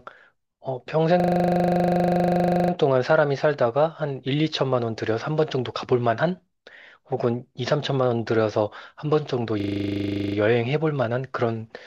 어, 평생 동안 사람이 살다가 한 1, 2천만 원 들여서 한 번 정도 가볼 만한? 혹은 2, 3천만 원 들여서 한 번 정도 여행해 볼 만한 그런